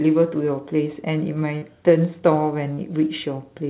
deliver to your place and it might turn store when it reach your